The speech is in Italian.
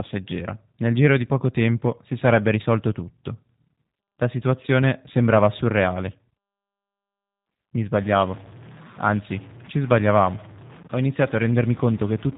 passeggera. Nel giro di poco tempo si sarebbe risolto tutto. La situazione sembrava surreale. Mi sbagliavo. Anzi, ci sbagliavamo. Ho iniziato a rendermi conto che tutto